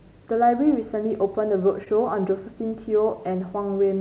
the library recently opended a roadshow on Josephine Teo and Huang